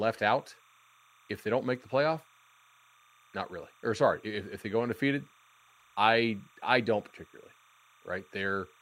left out if they don't make the playoff? Not really. Or sorry, if, if they go undefeated, I I don't particularly. Right? They're